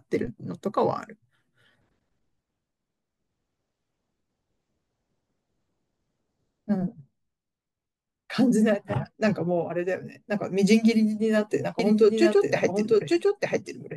てるのとかはあるうん、感じないから、なんかもうあれだよね。なんかみじん切りになって、なんかほんとちょちょって入ってるぐらい。